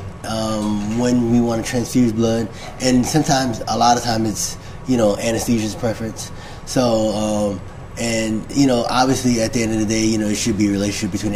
um, when we want to transfuse blood, and sometimes, a lot of times, it's you know anesthesia's preference. So, um, and you know, obviously, at the end of the day, you know, it should be a relationship between